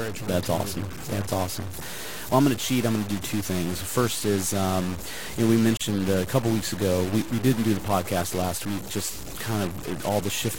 encouragement that's awesome that's awesome well, I'm going to cheat. I'm going to do two things. First is, um, you know, we mentioned a couple weeks ago, we, we didn't do the podcast last week, just kind of uh, all the shifting